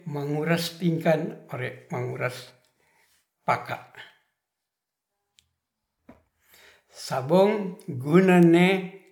manguras tingkan ore manguras paka, sabong guna ne